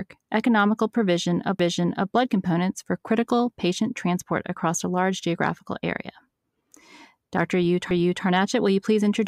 Economical Provision of Blood Components for Critical Patient Transport Across a Large Geographical Area. Dr. Utarnachitt, will you please introduce